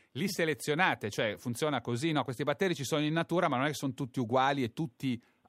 Li selezionate, cioè funziona così, no? Questi batteri ci sono in natura, ma non è che sono tutti uguali e tutti